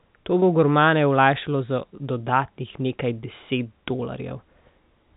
To bo gurmane olajšalo za dodatnih nekaj deset dolarjev.